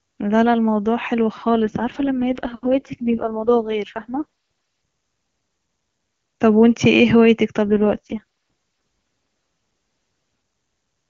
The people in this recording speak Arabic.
لا لا الموضوع حلو خالص عارفة لما يبقى هوايتك بيبقى الموضوع غير فاهمة طب وانتي ايه هوايتك طب دلوقتي